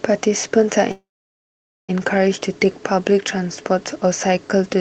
participants are encouraged to take public transport or cycle to